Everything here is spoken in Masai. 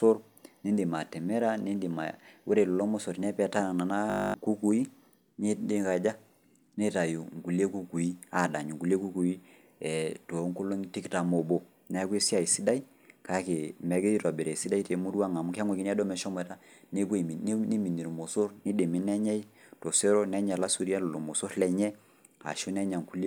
niidim atimira, oore lelo mosor nepetaa nena kukui, neikaja, neitau inkulie kukui, aadanyu inkulie kukui tinkolong'i tikitam oobo. Niaku esai sidai kake megirae aitobiraa esidai temurua ang' amuu keing'uikini aake duo meshomoita nepuo aiminie irmosor, neidimi nenyae, tosero nenya ilasuriak lelo mosor lenye arashu eenya